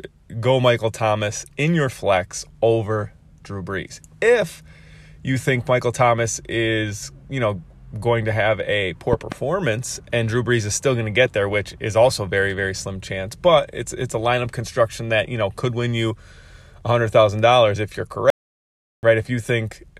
go Michael Thomas in your flex over Drew Brees. If you think Michael Thomas is, you know, going to have a poor performance and Drew Brees is still going to get there, which is also very, very slim chance. But it's it's a line of construction that, you know, could win you $100,000 if you're correct, right? If you think,